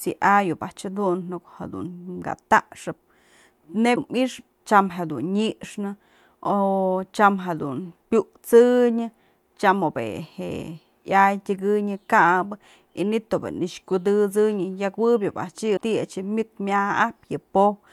yë ay a'ax jedun, në ko'o jedun ka taxëp nebyë dun myxëp tyam jedun nyxnë o tyam jedun pyut'sënyë, tyam ob je'e ya'ay tyëkënyë kabë y manytë obje'e nëkx kyudësënyë, yak jëwëb oby a'ax ti'i a'ax yë myëk maja'ajpyë yë